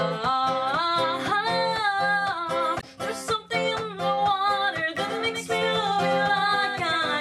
Ah.